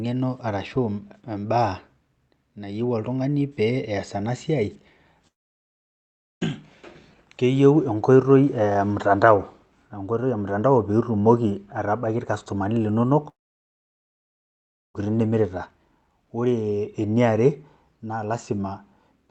eng'eno arashu imbaa naayieu oltung'ani peyiee ees ena siai keyieu enkoitoi ee mtandao, enkoitoi e mtandao peyie itumoki atabaiki irkastomani linonok intokitin nimirita. Ore eniare naa lasima